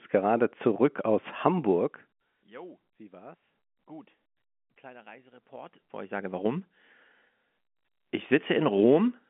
gerade zurück aus Hamburg. Jo. Wie war's? Gut. Kleiner Reisereport, bevor ich sage warum. Ich sitze in Rom